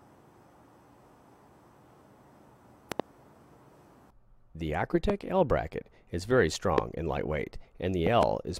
The Acratech L bracket is very strong and lightweight, and the L is